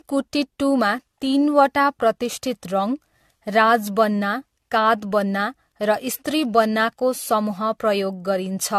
टेनकुटिट्टूमा, तिनवटा प्रतिष्ठित रङ, राजबन्ना, कातबन्ना र स्त्रीबन्नाको समूह प्रयोग गरिन्छ।